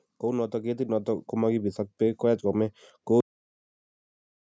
kounotok kettit notok komakibiss ak beek koyach kome, kou